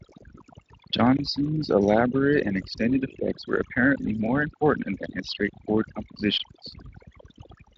Johnson's elaborate and extended effects were apparently more important than his straightforward compositions.